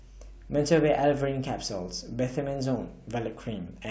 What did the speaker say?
Meteospasmyl Alverine Capsules Betamethasone Valerate Cream and